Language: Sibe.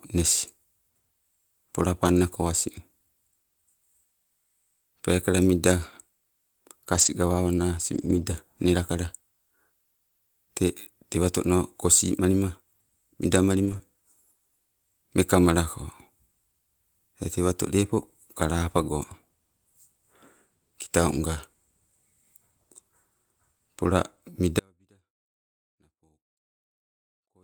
nes. Pola pannako asing, peekala mida kas gawawane asing mida nelakala. Tee tewatono kosimalima midamalima mekameleko. Tee tewato lepo kalapago. Kitau nga pola midawabila